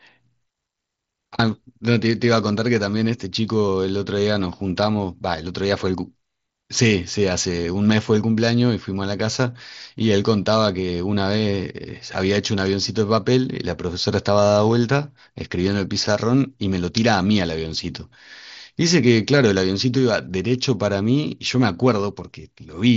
Ah, no, te, te iba a contar que también este chico el otro día nos juntamos, va, el otro día fue el... cu- Sí, sí, hace un mes fue el cumpleaños y fuimos a la casa y él contaba que una vez eh, había hecho un avioncito de papel y la profesora estaba dada vuelta escribiendo el pizarrón y me lo tira a mí al avioncito. Dice que, claro, el avioncito iba derecho para mí, y yo me acuerdo porque lo